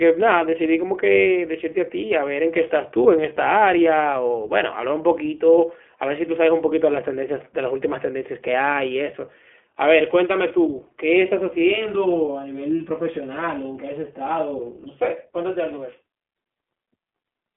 que nada, decidí como que decirte a ti, a ver en qué estás tú en esta área, o bueno, hablar un poquito, a ver si tú sabes un poquito de las tendencias, de las últimas tendencias que hay y eso. A ver, cuéntame tú, ¿qué estás haciendo a nivel profesional, o en qué has estado? No sé, cuéntate algo de eso.